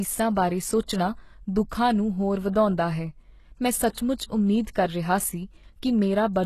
ਫੀਸਾਂ ਬਾਰੇ ਸੋਚਣਾ ਦੁੱਖਾਂ ਨੂੰ ਹੋਰ ਵਧਾਉਂਦਾ ਹੈ। ਮੈਂ ਸੱਚਮੁੱਚ ਉਮੀਦ ਕਰ ਰਿਹਾ ਸੀ ਕੀ ਮੇਰਾ